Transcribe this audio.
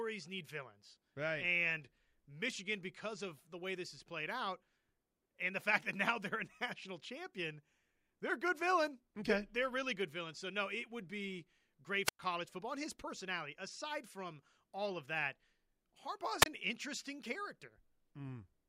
need villains. Right. And Michigan, because of the way this is played out, and the fact that now they're a national champion, they're a good villain. Okay. They're really good villains. So no, it would be great college football. And his personality, aside from all of that, Harbaugh's an interesting character. Mm.